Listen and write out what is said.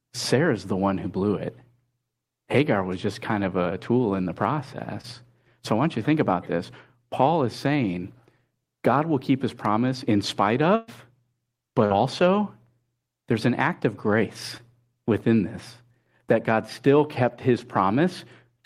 Sarah's the one who blew it. Hagar was just kind of a tool in the process. So I want you to think about this. Paul is saying God will keep his promise in spite of, but also there's an act of grace within this that God still kept his promise